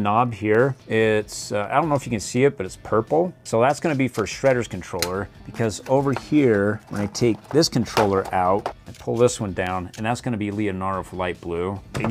knob here, it's, uh, I don't know if you can see it, but it's purple. So that's gonna be for Shredder's controller because over here, when I take this controller out, pull this one down, and that's gonna be Leonardo for light blue. I